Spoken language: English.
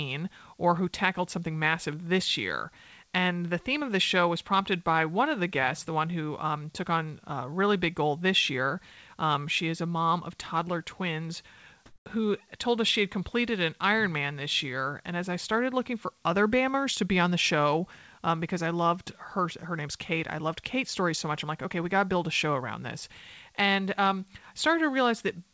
or who tackled something massive this year. And the theme of the show was prompted by one of the guests, the one who um, took on a really big goal this year. Um, she is a mom of toddler twins who told us she had completed an Ironman this year. And as I started looking for other Bammers to be on the show, um, because I loved her, her name's Kate. I loved Kate's story so much. I'm like, okay, we got to build a show around this. And um, started to realize that